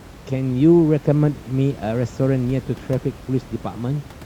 can you recommend me a restaurant near Traffic Police Department